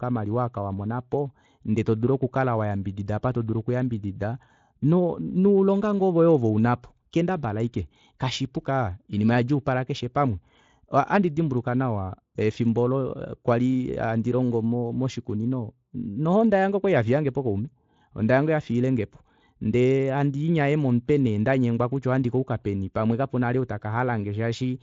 okamaliwa aka wamonapo ndee todulu okukala wayambidida apa todulu okuyambidida no nuulonga ngoo voye ovo unapo kendabala ashike oinima oyadjuupala keshe pamwe ohandi dimbuluka nawa efimbo olo kwali handi longo moshikunino nohonda yange okwali yafiyangepo kaume ohonda yange oyafiilengepo ndee handinyaye momutwe nee ndanyengwa kutya ohandi kayuka peni pamwe kapena vali ou taka halange shaashi